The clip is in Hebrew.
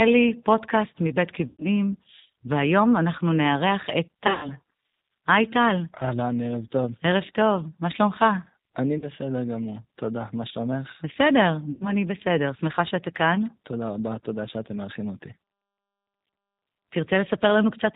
פודקאסט מבית כיוונים, והיום אנחנו נארח את טל. היי טל. אהלן, ערב טוב. ערב טוב, מה שלומך? אני בסדר גמור, תודה. מה שלומך? בסדר, אני בסדר. שמחה שאתה כאן. תודה רבה, תודה שאתם מארחים אותי. תרצה לספר לנו קצת